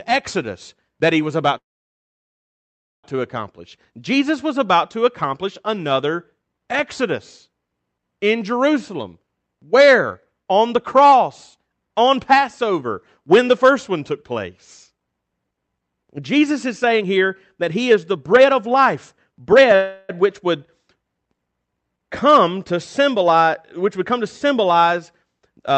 exodus that he was about to accomplish. Jesus was about to accomplish another exodus in Jerusalem. Where? On the cross, on Passover, when the first one took place. Jesus is saying here that he is the bread of life, bread which would come to symbolize, which would come to symbolize